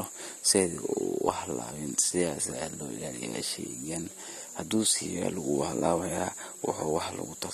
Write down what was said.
sidha uhalabiin sidhad aa lo ilaliya sheygan hadii siyelo wu halabaya waxo wax lugudarsanin.